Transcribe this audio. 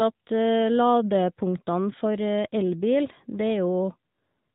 at ladepunktene for elbil, det er jo